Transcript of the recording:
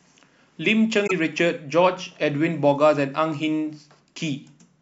Lim Cherng Richard George Edwin Bogaars and Ang Hin Kee